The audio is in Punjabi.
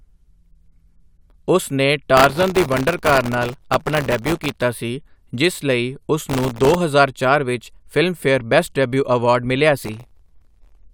ਉਸ ਨੇ 'ਟਾਰਜ਼ਨ ਦੀ ਵੰਡਰ ਕਾਰ' ਨਾਲ ਆਪਣਾ ਡੈਬਿਊ ਕੀਤਾ ਸੀ, ਜਿਸ ਲਈ ਉਸ ਨੂੰ ਦੋ ਹਜ਼ਾਰ ਚਾਰ ਵਿੱਚ ਫਿਲਮਫੇਅਰ ਬੈਸਟ ਡੈਬਿਊ ਐਵਾਰਡ ਮਿਲਿਆ ਸੀ।